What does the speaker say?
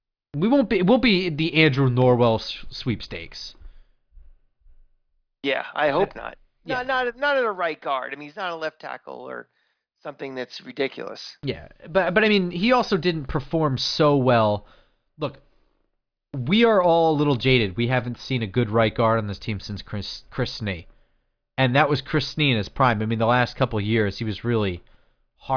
we won't be. We'll be the Andrew Norwell sweepstakes. Yeah, I hope not. Yeah. Not not not at a right guard. I mean, he's not a left tackle or something that's ridiculous. Yeah, but but I mean, he also didn't perform so well. Look, we are all a little jaded. We haven't seen a good right guard on this team since Chris Chris Snee. And that was Chris Snee in his prime. I mean, the last couple years, he was really